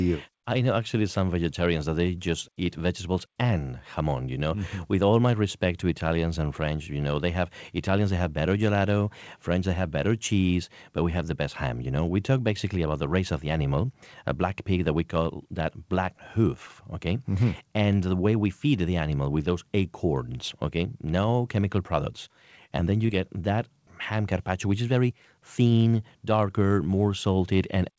you? I know actually some vegetarians that they just eat vegetables and jamon, you know. Mm-hmm. With all my respect to Italians and French, you know, they have Italians they have better gelato, French they have better cheese, but we have the best ham, you know. We talk basically about the race of the animal, a black pig that we call that black hoof, okay? Mm-hmm. And the way we feed the animal with those acorns, okay? No chemical products and then you get that ham carpaccio, which is very thin, darker, more salted, and